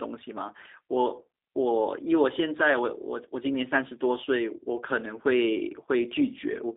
东西吗？我我以我现在我我我今年三十多岁，我可能会会拒绝，我